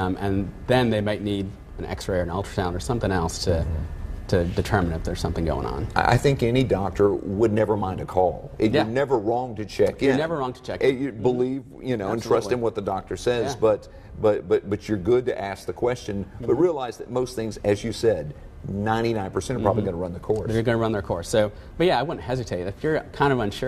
Um, and then they might need an X-ray or an ultrasound or something else to mm -hmm to determine if there's something going on. I think any doctor would never mind a call. It, yeah. You're never wrong to check you're in. You're never wrong to check it, you mm-hmm. believe, you know, Absolutely. and trust in what the doctor says, yeah. but, but, but, but you're good to ask the question, but mm-hmm. realize that most things, as you said, 99% are probably mm -hmm. going to run the course. They're going to run their course. So, but yeah, I wouldn't hesitate. If you're kind of unsure,